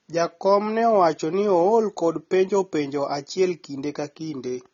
jakom ne owacho ni ool kod penjo penjo achiel kinde ka kinde